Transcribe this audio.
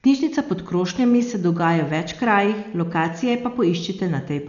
Knjižnica pod krošnjami se dogaja v več krajih, lokacije pa poiščite na tej